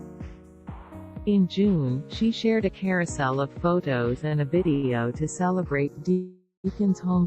In June, she shared a carousel of photos and a video to celebrate Deacon's